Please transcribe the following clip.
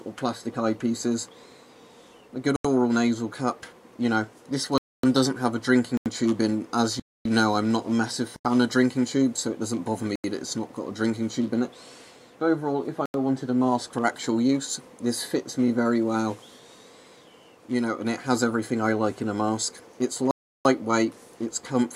of plastic eyepieces. A good oral nasal cup, you know. This one doesn't have a drinking tube in, as you know, I'm not a massive fan of drinking tubes, so it doesn't bother me that it's not got a drinking tube in it. But overall, if I wanted a mask for actual use, this fits me very well. You know, and it has everything I like in a mask. It's lightweight, it's